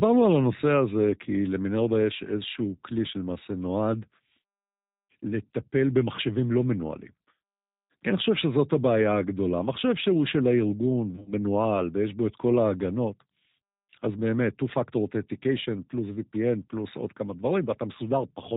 ודיברנו על הנושא הזה, כי למינרווה יש איזשהו כלי שלמעשה נועד לטפל במחשבים לא מנוהלים. כי אני חושב שזאת הבעיה הגדולה. מחשב שהוא של הארגון והוא מנוהל ויש בו את כל ההגנות, אז באמת, two-factor authentication פלוס VPN פלוס עוד כמה דברים, ואתה מסודר פחות